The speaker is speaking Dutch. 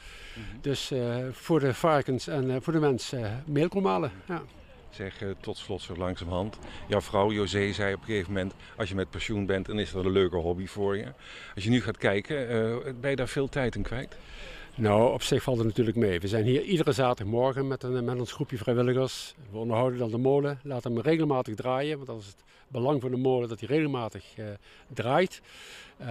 mhm. dus voor de varkens en voor de mensen meel kon malen. Ja. Zeg, tot slot zo langzamerhand. Jouw vrouw José zei op een gegeven moment, als je met pensioen bent, dan is dat een leuke hobby voor je. Als je nu gaat kijken, eh, ben je daar veel tijd in kwijt? Nou, op zich valt het natuurlijk mee. We zijn hier iedere zaterdagmorgen met, een, met ons groepje vrijwilligers. We onderhouden dan de molen, laten hem regelmatig draaien. Want dat is het belang van de molen, dat hij regelmatig eh, draait. Uh,